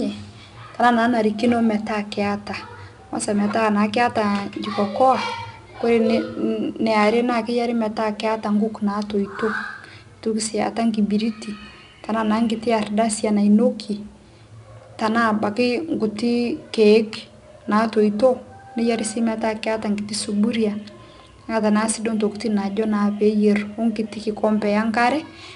tenaa naanarikino metaa keata. Kwansa naa metaa keata jiko koa, kore neare naa keyari metaa keata nkuk naatoito, neitoki sii aata nkibiriti tanaa naa nkiti ardasi nainokie, tanaa abaki nkutii keeke naatoito. Neyari sii metaa keeta lsuburia, neeta sii ntokitin naajo naa peeyer onkiti nkikombe enkare